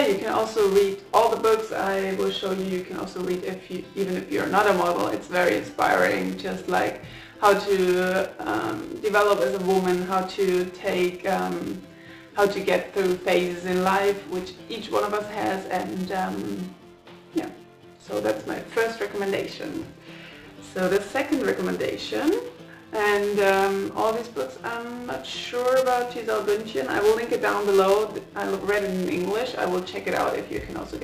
you can also read all the books I will show you you can also read if you even if you're not a model it's very inspiring just like how to um, develop as a woman how to take um, how to get through phases in life, which each one of us has, and um, yeah, so that's my first recommendation. So the second recommendation, and um, all these books I'm not sure about Gisele Bündchen, I will link it down below, I read it in English, I will check it out if you can also get